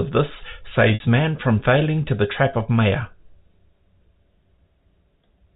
of this saves man from failing to the trap of maya.